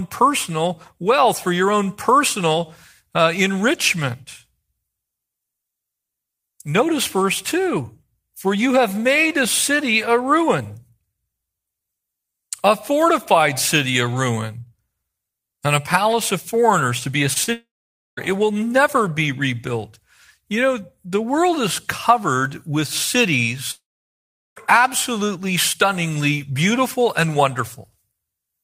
personal wealth, for your own personal uh, enrichment. Notice verse 2 For you have made a city a ruin, a fortified city a ruin, and a palace of foreigners to be a city It will never be rebuilt. You know, the world is covered with cities absolutely stunningly beautiful and wonderful.